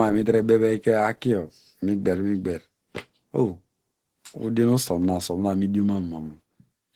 odire beveyke akiyo imigber imigber oh, udinusomnina usomina midiomami